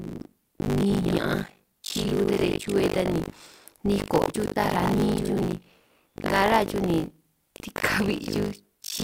niin ña'anj chilu ta riñan chube ta ni niko' xuj ta ranin xuj ni ni nga rá xuj ni tikabi' xuj